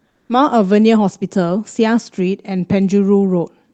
Mount Alvernia Hospital Seah Street and Penjuru Road